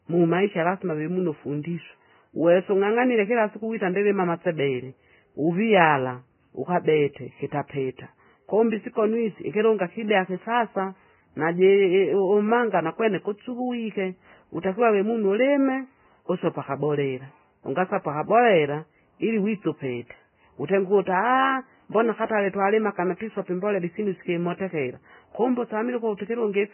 mumaisha lasima vimunu ufundiswe, uwese ung'ang'anile kila siku wita ndilima amasebele, uvyala, ukabete kitpita. Kumbe isikonu isi ikilunga kibea kisasa, nji- i u- umangana kwene kutsuwuwike, utakiwa wemunu ulime, usope akabolela, ungasapa ababolela, ili uwise upete, wutenge ukuti mbona katale twalimaka natwisope imbolela isyinu sikimotemotekera. Kumbe usamile ukuti ikilungi isi